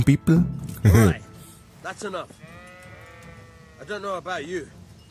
people. That's enough. I don't know about you,